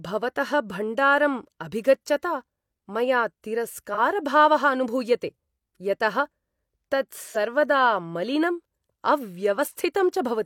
भवतः भण्डारम् अभिगच्छता मया तिरस्कारभावः अनुभूयते यतः तत् सर्वदा मलिनम्, अव्यवस्थितं च भवति।